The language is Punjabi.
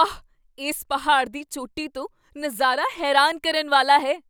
ਵਾਹ! ਇਸ ਪਹਾੜ ਦੀ ਚੋਟੀ ਤੋਂ ਨਜ਼ਾਰਾ ਹੈਰਾਨ ਕਰਨ ਵਾਲਾ ਹੈ!